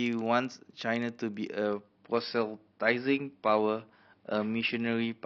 wants China to be a proselytising power a missionary